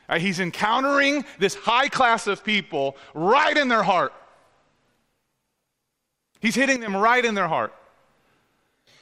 Right, uh, he's encountering this high class of people right in their heart. He's hitting them right in their heart.